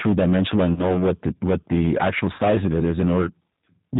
three dimensional and what the what the actual size of it is in order, you